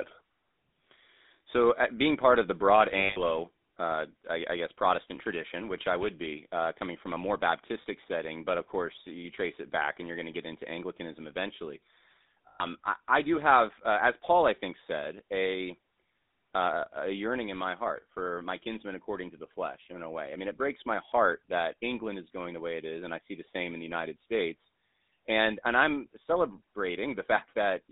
So, uh, being part of the broad Anglo uh, I, I, guess Protestant tradition, which I would be uh, coming from a more Baptistic setting, but of course you trace it back, and you're going to get into Anglicanism eventually. Um, I, I, do have, uh, as Paul I think said, a uh, a yearning in my heart for my kinsmen according to the flesh. In a way, I mean, it breaks my heart that England is going the way it is, and I see the same in the United States. And and I'm celebrating the fact that